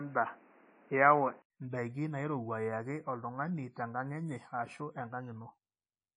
enda, iyau indaiki nairowua iyaki oltungani tenkang enye ashu enkang ino.